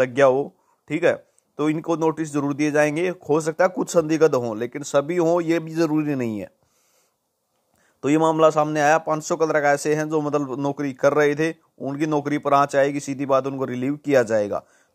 लग गया हो ठीक है तो इनको नोटिस जरूर दिए जाएंगे हो सकता है कुछ संदिग्ध हों लेकिन सभी हों ये भी ज़रूरी नहीं है तो ये मामला सामने आया 500 कलरक ऐसे हैं जो मतलब नौकरी कर रहे थे उनकी नौकरी पर आँच आएगी सीधी बात उनको रिलीव किया जाएगा